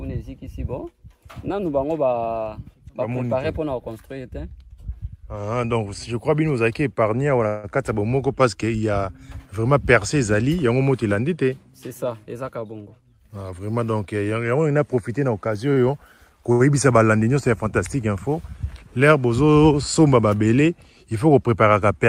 kuna ezikisi bon nanu bango baprepare pour reconstruire hein Ah, donc je crois bien nous avons épargné à la carte bongo parce qu'il y a vraiment percé Zali, il y a un mot te. C'est ça, exact bongo. Ah, vraiment donc il y a, a profité dans l'occasion yo. Koyebisa balandinyo c'est fantastique info. Hein, L'herbe ozo somba babelé, il faut qu'on prépare à